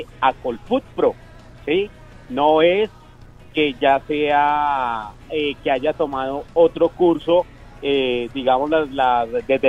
Pro, ¿sí? No es que ya sea eh, que haya tomado otro curso, eh, digamos, las,